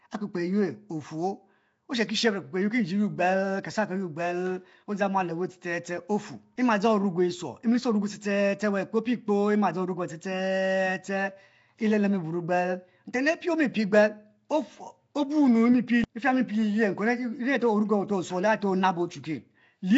akpekpe ayue offuor oshbki shebi akpekpe aye ki ji eyour gbel ke cassava ke yuor gbel odzang mual owen ste ste ste offuo ema dzang orugo isuo emilisuo orugo e gbel li